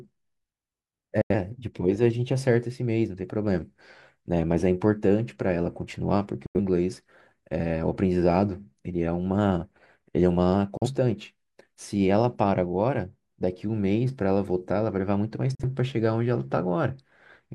É, depois a gente acerta esse mês, não tem problema. né? Mas é importante para ela continuar, porque inglês, é, o aprendizado, ele é uma, ele é uma constante. Se ela para agora, daqui um mês para ela voltar, ela vai levar muito mais tempo para chegar onde ela tá agora.